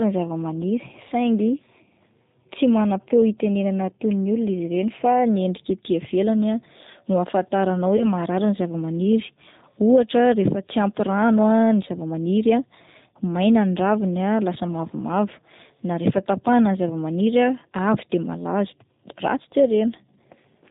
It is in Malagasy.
ny zavamaniry saingy tsy manam-peo hitenenana toy ny olona izy ireny fa ny endrika ety ivelany ah no ahafataranao marary ny zavamaniry ohatra rehefa tsy ampy rano ny zavamaniry maina ny raviny ah lasa mavomavo, na rehefa tapahina ny zavamaniry ah avy de malazo, ratsy jerena.